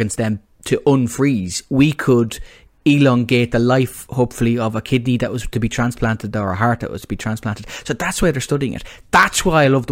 then to unfreeze, we could elongate the life, hopefully, of a kidney that was to be transplanted or a heart that was to be transplanted. So that's why they're studying it. That's why I love the